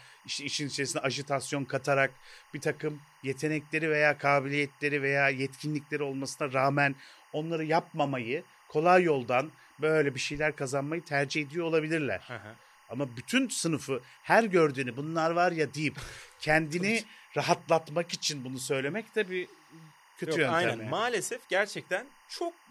işte işin içerisine ajitasyon katarak bir takım yetenekleri veya kabiliyetleri veya yetkinlikleri olmasına rağmen onları yapmamayı kolay yoldan böyle bir şeyler kazanmayı tercih ediyor olabilirler. Hı hı. Ama bütün sınıfı her gördüğünü bunlar var ya deyip kendini rahatlatmak için bunu söylemek de bir Kötü Yok, Aynen. Yani. Maalesef gerçekten çok